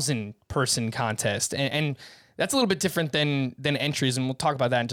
person contest. And, and, that's a little bit different than than entries and we'll talk about that in